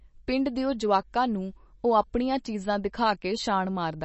ਪਿੰਡ ਦਿਓ ਜੁਆਕਾਂ ਨੂੰ ਉਹ ਆਪਣੀਆਂ ਚੀਜ਼ਾਂ ਦਿਖਾ ਕੇ ਸ਼ਾਨ ਮਾਰਦਾ.